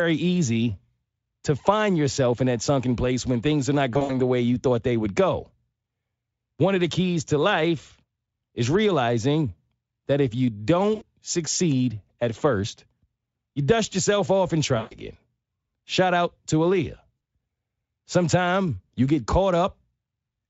very easy to find yourself in that sunken place when things are not going the way you thought they would go. One of the keys to life is realizing that if you don't succeed at first, you dust yourself off and try again. Shout out to Aaliyah. Sometime you get caught up